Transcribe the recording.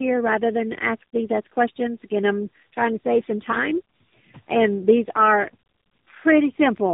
here rather than ask these as questions. Again, I'm trying to save some time, and these are pretty simple.